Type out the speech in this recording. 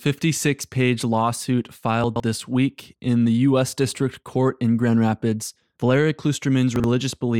56 page lawsuit filed this week in the U.S. District Court in Grand Rapids, Valeria Klusterman's religious